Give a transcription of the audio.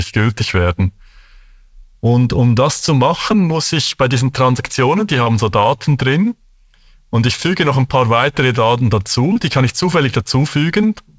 gültig werden. Und um das zu machen, muss ich bei diesen Transaktionen, die haben so Daten drin, und ich füge noch ein paar weitere Daten dazu, die kann ich zufällig dazufügen,